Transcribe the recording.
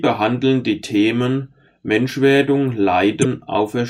behandeln die Themen: Menschwerdung, Leiden,